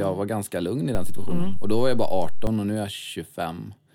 jag var ganska lugn i den situationen. Mm. Och då var jag bara 18 och nu är jag 25.